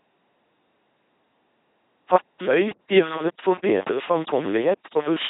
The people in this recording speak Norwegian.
Hatløy ivret for bedre framkommelighet for busser.